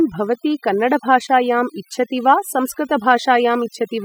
भवती कन्नडभाषायाम् इच्छति वा संस्कृतभाषायाम् इच्छति